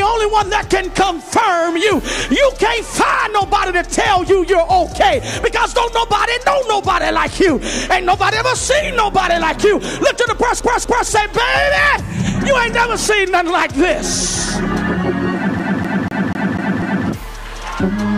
only one that can confirm you. You can't find nobody to tell you you're okay because don't nobody know nobody like you. Ain't nobody ever seen nobody like you. Look to the person say, Baby, you ain't never seen nothing like this.